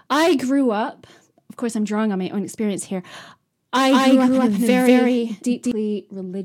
I grew up, of course, I'm drawing on my own experience here. I grew up in a very deeply